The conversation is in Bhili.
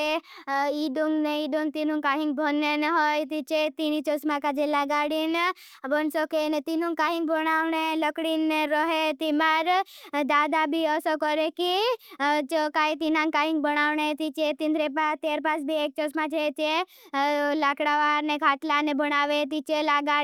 इडुंग ने इडुंग तीन उंग काहिंग बनने ने होयती। चे तीनी चोस्मा का जेन लगड़ेन बन सकेन तीन उंग काहिंग बनावने लकड़ेन रोहेती। मार दादा भी असो करे की चो काई तीनां काहि